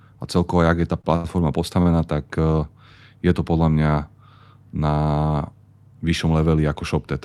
a celkovo, jak je tá platforma postavená, tak eh, je to podľa mňa na vyššom leveli ako ShopTet.